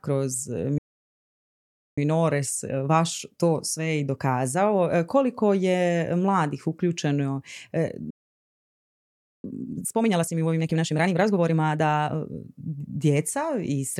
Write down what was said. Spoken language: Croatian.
kroz e, Minores e, vaš to sve i dokazao. E, koliko je mladih uključeno? Spominjala si mi u ovim nekim našim ranijim razgovorima da djeca i